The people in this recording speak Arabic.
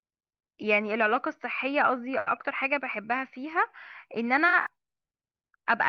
يعني العلاقة الصحية قصدي أكتر حاجة بحبها فيها إن أنا أبقى